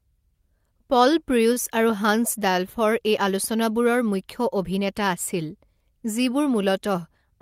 পল Preuss আৰু Hans ডালফৰ এই আলোচনাবোৰৰ মুখ্য অভিনেতা আছিল, যিবোৰ মূলতঃ